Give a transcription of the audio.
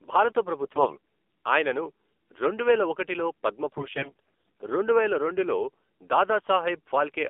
భారత ప్రభుత్వం ఆయనను రెండువేల ఒకటిలో పద్మభూషణ్, రెండువేల రెండులో దాదా సాహెబ్ ఫాల్కే